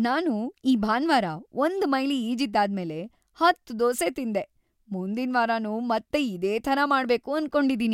ನಾನು ಈ ಭಾನ್ವಾರ ಒಂದು ಮೈಲಿ ಈಜಿದ್ದಾದ್ಮೇಲೆ ಹತ್ತು ದೋಸೆ ತಿಂದೆ. ಮುಂದಿನ್ವಾರನೂ ಮತ್ತೆ ಇದೇ ಥರ ಮಾಡ್ಬೇಕು ಅನ್ಕೊಂಡಿದೀನಿ.